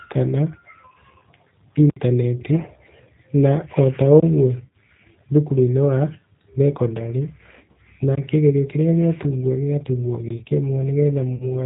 kana intaneti, na o ta ũguo thukuru-inĩ wa thekondarĩ na kĩgerio kĩrĩa gĩatungwo gĩkĩmwe, nĩgetha